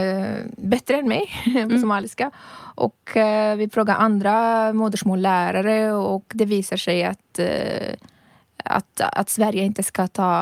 är eh, bättre än mig på somaliska. Mm. Och eh, vi frågar andra modersmållärare och det visar sig att, eh, att, att Sverige inte ska ta